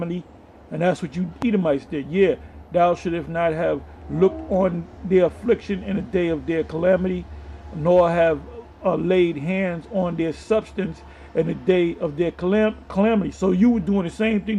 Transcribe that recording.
And that's what you Edomites did. Yeah, thou shouldst not have looked on their affliction in the day of their calamity, nor have uh, laid hands on their substance in the day of their calam- calamity. So you were doing the same thing